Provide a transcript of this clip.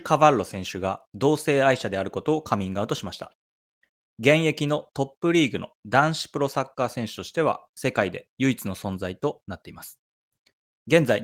カバッロ選手が同性愛者であることをカミングアウトしました。現役のトップリーグの男子プロサッカー選手としては世界で唯一の存在となっています。現在